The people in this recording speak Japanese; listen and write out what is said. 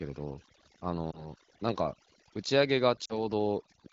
けれどあのー、なんか打ち上げがちょうど